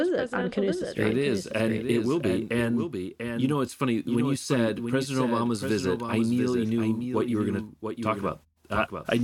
presidential visit on Canusa Street. It is, and it will be, and. You know, it's funny when you said President Obama's visit. I immediately knew what you were going to talk about.